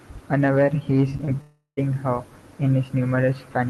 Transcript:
unaware he is implicating her in his numerous financial